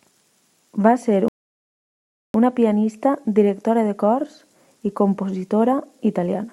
Va ser una pianista, directora de cors i compositora